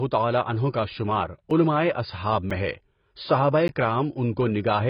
تعالیٰ عنہ کا شمار علمائے اصحاب میں ہے، صحابۂ کرام ان کو نگاہِ